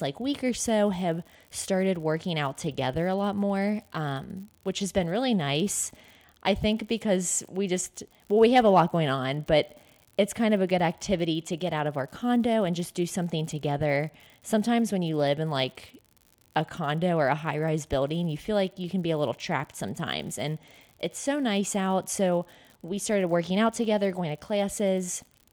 like week or so, have started working out together a lot more, um, which has been really nice. I think because we just, well, we have a lot going on, but it's kind of a good activity to get out of our condo and just do something together. Sometimes when you live in like a condo or a high rise building, you feel like you can be a little trapped sometimes. And it's so nice out. So we started working out together, going to classes,